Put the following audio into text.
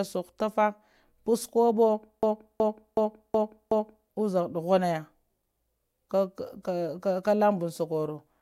sowo chuffa passh kobowo uzang duhunaya kalla lamanban sakurowo